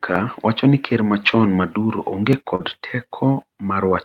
wacho ni ker machon Maduro onge kod teko mar wacho